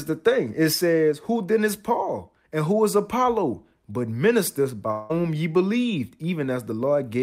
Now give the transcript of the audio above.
the thing. It says, who then is Paul? And who is Apollo? But ministers by whom ye believed, even as the Lord